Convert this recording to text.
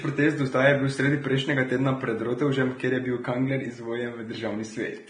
protest do zdaj je bil sredi prejšnjega tedna pred Rotovžem, kjer je bil Kangler izvoljen v državni svet.